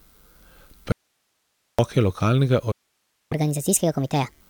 roke lokalnega organizacijskega komiteja.